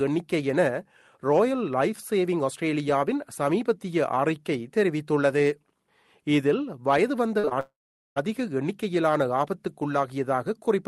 எண்ணிக்கை என Royal Life Saving ஆஸ்திரேலியாவின் சமீபத்திய அறிக்கை தெரிவித்துள்ளது இதில் வயது வந்த அதிக எண்ணிக்கையிலான ஆபத்துக்குள்ளாகியதாக